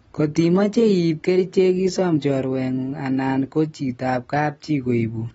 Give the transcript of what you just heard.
Kotimache iip kerech isam chorwengu anan ko jito ap kapji koipun